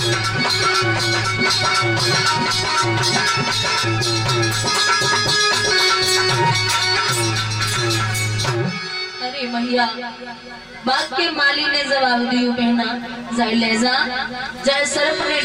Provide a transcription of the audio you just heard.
अरे बाग के माली ने जवाब दियो पहना जाए लहजा जाए सर पर